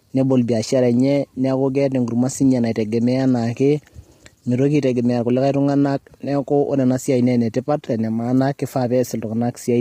nebol biashara enye niaku keeta enkurma sinye naitegemea enaake mitoki aitegemea irkulikae tung'anak neeku ore ena siai na enetipat ene maana kifaa pees iltung'anak isiaitin